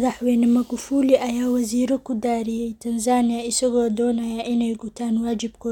Madaxweyne Magufuli ayaa wasiiro ku dhaariyay Tanzania, isagoo doonaya inay gutaan waajibaadkooda